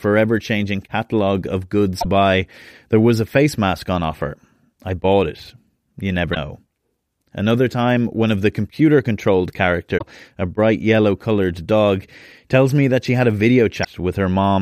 forever changing catalogue of goods buy, there was a face mask on offer. I bought it. You never know. Another time, one of the computer controlled characters, a bright yellow coloured dog, tells me that she had a video chat with her mom